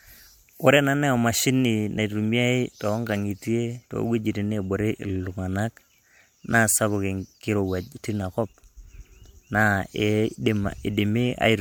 Ore ena naa emashini naitumiai too nkang'itie nabore iltung'anak naa sapuk enkirowuaj tina kop naa eidim idimi